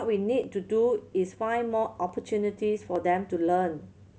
we need to do is find more opportunities for them to learn